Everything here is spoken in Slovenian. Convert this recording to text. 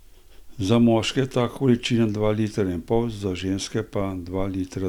Za moške je ta količina dva litra in pol, za ženske pa dva litra